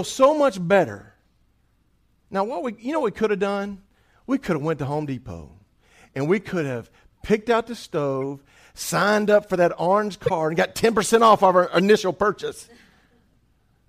so much better. Now, what we, you know what we could have done? We could have went to Home Depot and we could have picked out the stove, signed up for that orange card, and got 10% off of our initial purchase.